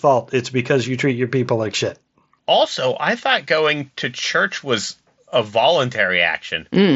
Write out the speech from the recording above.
fault. It's because you treat your people like shit. Also, I thought going to church was a voluntary action. Mm.